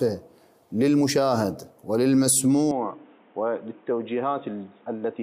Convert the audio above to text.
للمشاهد وللمسموع وللتوجيهات التي